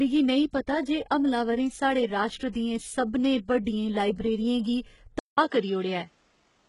मिगी नेईं पता जे हमलावरें साढ़े राश्ट्र दियें सभनें बड्डियें लाइब्रेरियें गी की तबाह् करी ओड़ेआ।